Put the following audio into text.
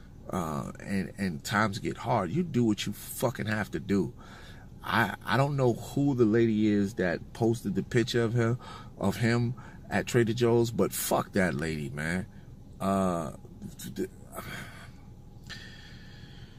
uh, and and times get hard, you do what you fucking have to do. I I don't know who the lady is that posted the picture of her of him at Trader Joe's, but fuck that lady, man. Uh,